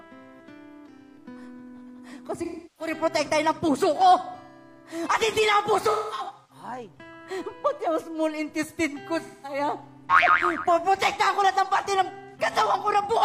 Kasi rin protektahin ang puso ko. At hindi lang ang puso ko! Ay. Pati ang small intestine ko, Saya. Poprotektahan ko lahat ng parte ng katawan ko ng buhay